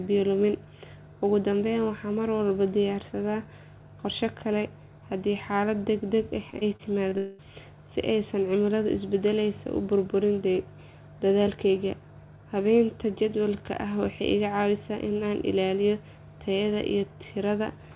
biyo lumin. Ugu dambayn waxaan mar walba diyaarsadaa qorshe kale haddii xaalad degdeg ah ay timaado si aysan cimilada isbeddelaysa u burburin dadaalkayga. Habayntan jadwalka ah waxay iga caawisaa in aan ilaaliyo tayada iyo tirada